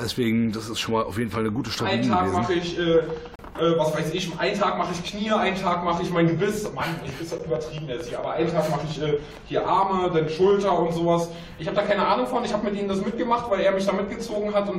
deswegen, das ist schon mal auf jeden Fall eine gute Strategie gewesen mache ich, äh, äh, was weiß ich, einen Tag mache ich Knie, einen Tag mache ich mein Gebiss, Mann, ich bin halt übertrieben jetzt hier, aber einen Tag mache ich äh, hier Arme, dann Schulter und sowas. Ich habe da keine Ahnung von, ich habe mit ihnen das mitgemacht, weil er mich da mitgezogen hat und